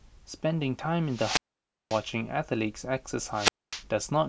spending time watching athletes exercise does not